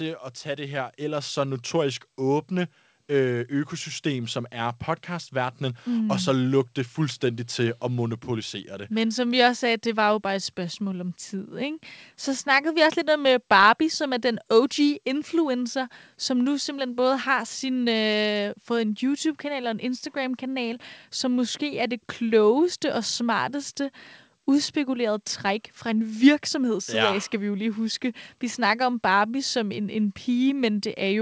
til at tage det her ellers så notorisk åbne øh, økosystem, som er podcastverdenen, mm. og så lukke det fuldstændig til at monopolisere det. Men som vi også sagde, det var jo bare et spørgsmål om tid. Ikke? Så snakkede vi også lidt om øh, Barbie, som er den OG-influencer, som nu simpelthen både har sin, øh, fået en YouTube-kanal og en Instagram-kanal, som måske er det klogeste og smarteste udspekuleret træk fra en så ja. skal vi jo lige huske. Vi snakker om Barbie som en, en pige, men det er jo